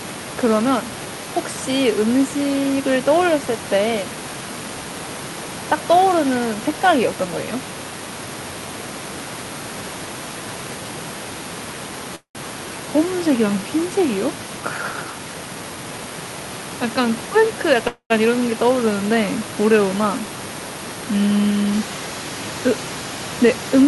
그러면 혹시 음식을 떠올렸을 때 딱 떠오르는 색깔이 어떤 거예요? 검은색이랑 흰색이요? 약간 쿠앤크 약간 이런 게 떠오르는데 오레오나 음, 으, 네,